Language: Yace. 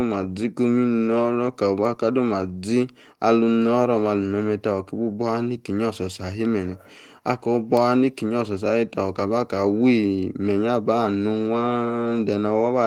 dem azi omi no̱ro̱, alun no̱ro̱ ame ali meme, oki bu buawa ni kinyi ahi e̱be̱ne̱ Ako̱ bu awa niki o̱so̱so̱ ahi be̱ne̱, ako̱ bu awa nikiyin o̱tso̱so̱ ahi ta oka ka wi menyi aba nun waan then wa ba